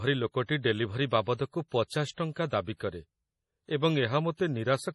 ଲୋକଟି ଡେଲିଭରି ବାବଦକୁ ୫୦ ଟଙ୍କା ଦାବି କରେ, ଏବଂ ଏହା ମୋତେ ନିରାଶ